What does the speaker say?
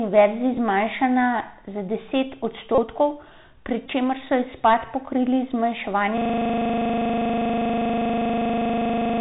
univerzi zmanjšana za deset odstotkov, pri čemer so izpad pokrivali z zmanjševanjem